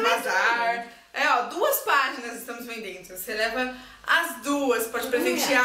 bazar. É, ó, duas páginas estamos vendendo. Você leva as duas, pode presentear